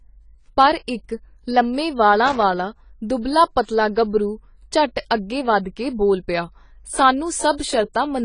ਪਰ ਇਕ ਲੰਮੇ ਵਾਲਾਂ ਵਾਲਾ ਦੁਬਲਾ-ਪਤਲਾ ਗੱਭਰੂ ਝਟ ਅਗੇ ਵਧ ਕੇ ਬੋਲ ਪਿਆ, ਸਾਨੂੰ ਸਭ ਸ਼ਰਤਾਂ